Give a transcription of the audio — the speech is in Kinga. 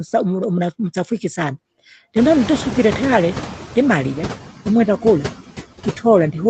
umula umla msafwike. Lino ndisukire tayari, ndimalile, umwenda gula nditola